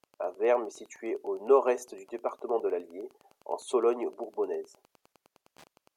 Avermes est située au nord-est du département de l'Allier, en Sologne bourbonnaise.